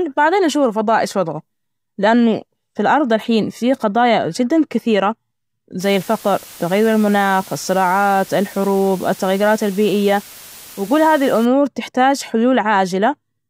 و بعدين نشوف الفضاء إيش وضعه، لأنه في الأرض الحين في قضايا جد ا كثيرة زي الفقر، تغير المناخ والصراعات، الحروب، التغيرات البيئية، وكل هذه الأمور تحتاج حلول عاجلة